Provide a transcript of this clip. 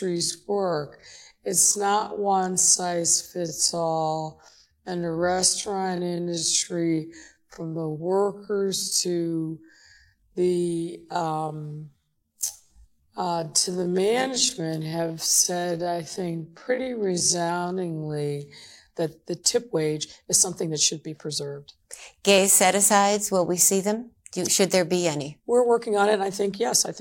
work. It's not one size fits all. In the restaurant industry, from the workers to the um, uh, to the management have said, I think, pretty resoundingly that the tip wage is something that should be preserved. Gay set asides, will we see them? should there be any? We're working on it. I think, yes, I